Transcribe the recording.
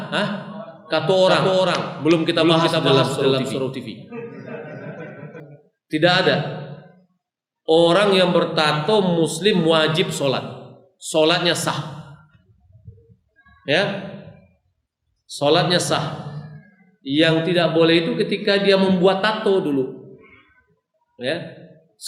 Hah? Kata orang. Belum kita bahas dalam Suruh TV. Tidak ada. Orang yang bertato muslim wajib sholat. Sholatnya sah. Ya. Sholatnya sah. Yang tidak boleh itu ketika dia membuat tato dulu. Ya.